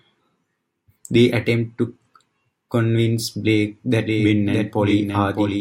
They attempt to convince Blake that Ben and Polly are the